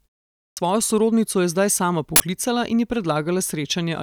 Svojo sorodnico je zdaj sama poklicala in ji predlagala srečanje